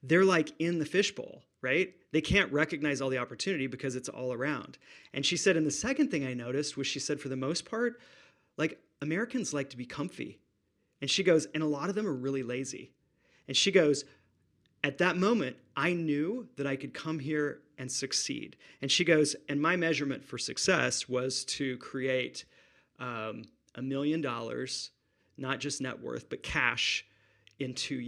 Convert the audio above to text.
they're like in the fishbowl, right? They can't recognize all the opportunity because it's all around. And she said, and the second thing I noticed was she said, for the most part, like Americans like to be comfy. And she goes, and a lot of them are really lazy. And she goes, at that moment, I knew that I could come here and succeed. And she goes, and my measurement for success was to create um, a million dollars, not just net worth, but cash in two